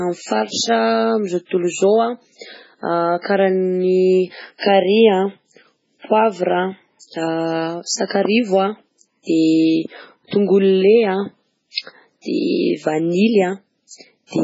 amin'ny faritra amin'ny zao tontolo zao a: karan'ny carry, poavra, sakarivo, de tongolo lay, de vanille,